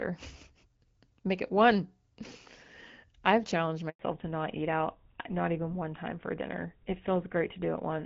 Make it one. I've challenged myself to not eat out not even one time for dinner. It feels great to do it once.